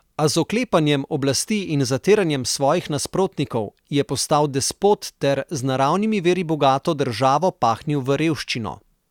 A z oklepanjem oblasti in zatiranjem svojih nasprotnikov je postal despot ter z naravnimi viri bogato državo pahnil v revščino.